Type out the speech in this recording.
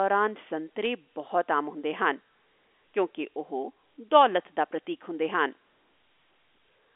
ਦੌਰਾਨ ਸੰਤਰੇ ਬਹੁਤ ਆਮ ਹੁੰਦੇ ਹਨ ਕਿਉਂਕਿ ਉਹ ਦੌਲਤ ਦਾ ਪ੍ਰਤੀਕ ਹੁੰਦੇ ਹਨ